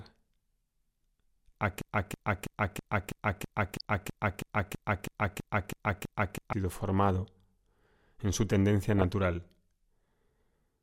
aquello sido formado, en su tendencia natural.